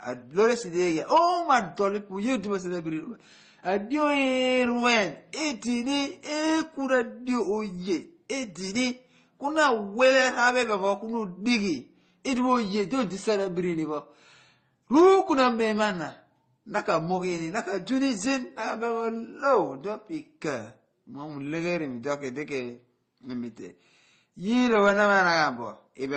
Loor esi di eeghe iyaar oomo adol oye odi bo sien abirini pho adio irruen edini eekuna adio oye edini ku na awile raar pho iphen ku na odighi idiph oye di odi sien abirini pho ruukunha amen mo ana, na ka moghi ni, na ka zu ni izin abem mu ooh, iduon pi ika, mo mu ulegheri mo iduon ku edi ketol iduon ke di ke mile, nyiilopho na ma anaghan bo iphen